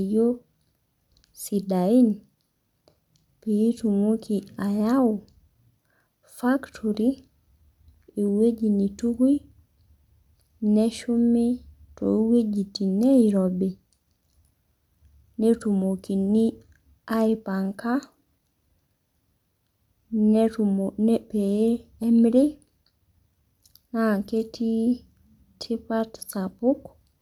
sidai, peyie itumoki ayau fakitori ewuji neitukuyieki neshumi too wuejitin nairobi netumokini aipanga peyie emiri naa ketii tipat sapuk